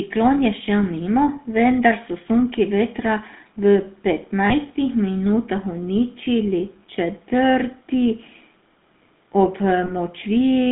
Ciklon je šel mimo, vendar so sunki vetra v petnajstih minutah uničili četrti ob močvirjih